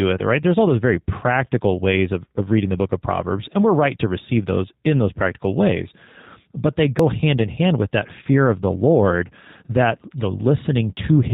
with it, right? There's all those very practical ways of, of reading the book of Proverbs, and we're right to receive those in those practical ways but they go hand in hand with that fear of the Lord, that you know, listening to